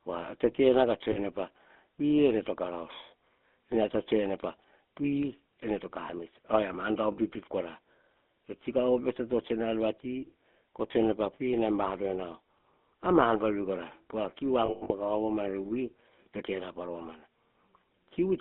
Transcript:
Wa tete na ka tsue pa, hi, ene to karaus, niu tsa tena ka tsue pa piu ene to kamits, oh ma dau pipip kora e tsi kau vo pio tsa tso tsue na ar vati piu naim va rue nau, a mar buar veri kora, kiu vangum po kauvo ma na wi pa romana wi